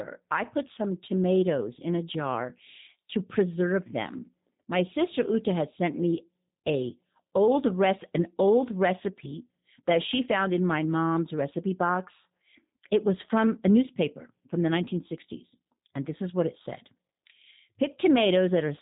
I put some tomatoes in a jar to preserve them. My sister Uta had sent me a old res- an old recipe that she found in my mom's recipe box. It was from a newspaper from the 1960s, and this is what it said. Pick tomatoes that are